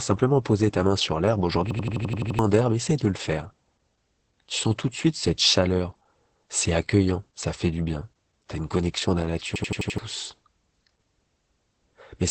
simplement poser ta main sur l'herbe, aujourd'hui, coin d'herbe, essaye de le faire. Tu sens tout de suite cette chaleur. C'est accueillant, ça fait du bien. T'as une connexion à la nature, tous. Mais